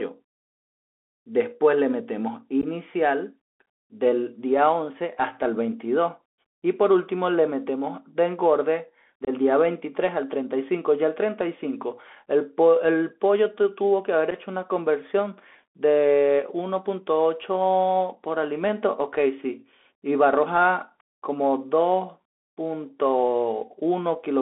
Después le metemos inicial del día 11 hasta el veintidós Y por último le metemos de engorde del día 23 al treinta y cinco Ya el 35, el, po- el pollo tu- tuvo que haber hecho una conversión de uno punto ocho por alimento. Ok, sí. Y va a arrojar como dos punto uno